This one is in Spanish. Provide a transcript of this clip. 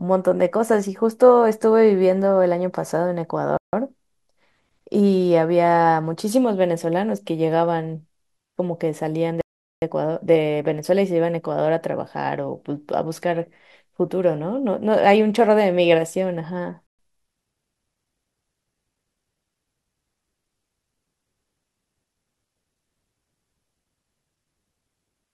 un montón de cosas. Y justo estuve viviendo el año pasado en Ecuador. Y había muchísimos venezolanos que llegaban, como que salían de Ecuador, de Venezuela y se iban a Ecuador a trabajar o pu- a buscar futuro, ¿no? No, no, hay un chorro de migración, ajá.